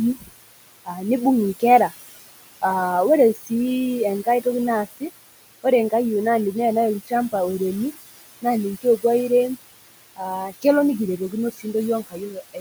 neibung inkera .ore sii enkae toki naasi. ore nkayiok naa teneetae olchampa oiremi naa ninche oopup aiirem. kelo nikiretokino sii onkayiok